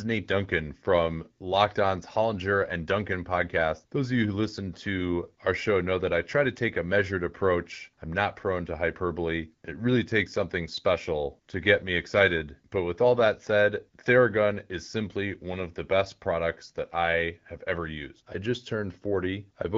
Nate Duncan from Locked On's Hollinger and Duncan podcast. Those of you who listen to our show know that I try to take a measured approach. I'm not prone to hyperbole. It really takes something special to get me excited. But with all that said, Theragun is simply one of the best products that I have ever used. I just turned 40. I've